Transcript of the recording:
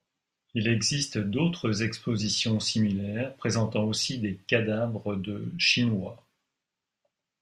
Il existe d'autres expositions similaires, présentant aussi des cadavres de Chinois.